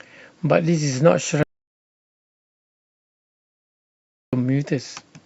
but this is not shrugging commuters